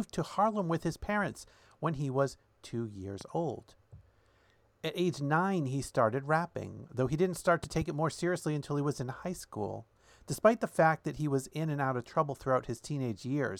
to Harlem with his parents when he was two years old. At age nine, he started rapping, though he didn't start to take it more seriously until he was in high school. Despite the fact that he was in and out of trouble throughout his teenage years,